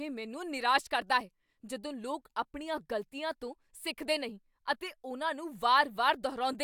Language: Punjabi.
ਮੈਨੂੰ ਨਿਰਾਸ਼ ਕਰਦਾ ਹੈ ਜਦੋਂ ਲੋਕ ਆਪਣੀਆਂ ਗ਼ਲਤੀਆਂ ਤੋਂ ਸਿੱਖਦੇ ਨਹੀਂ ਅਤੇ ਉਨ੍ਹਾਂ ਨੂੰ ਵਾਰ ਵਾਰ ਦੁਹਰਾਉਂਦੇ